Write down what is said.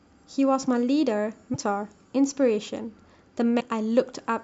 he was my leader mentor inspiration the man I looked up